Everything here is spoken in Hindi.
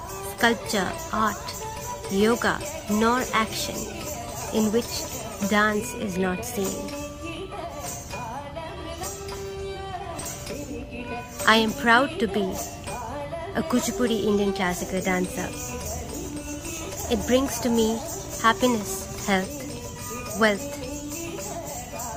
Culture art yoga nor action in which dance is not seen I am proud to be a Kuchipudi Indian classical dancer. It brings to me happiness, health, wealth,